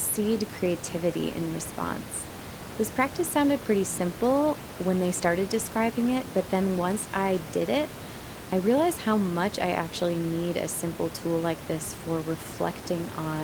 seed creativity in response. This practice sounded pretty simple when they started describing it, but then once I did it, I realized how much I actually need a simple tool like this for reflecting on